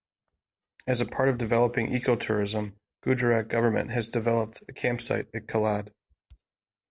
As a part of developing ecotourism Gujarat Government has developed a campsite at Kilad.